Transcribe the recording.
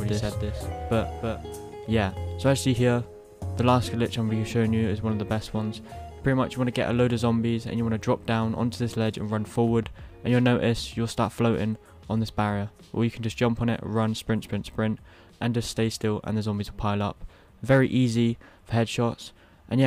already said this, but yeah. So, as you see here, the last glitch I'm going to be showing you is one of the best ones. Pretty much you want to get a load of zombies and you want to drop down onto this ledge and run forward and you'll notice you'll start floating on this barrier or you can just jump on it, run, sprint, sprint, sprint and just stay still and the zombies will pile up. Very easy for headshots and yeah